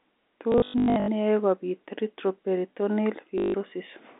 Tos ne neyoe kobit retroperitoneal fibrosis?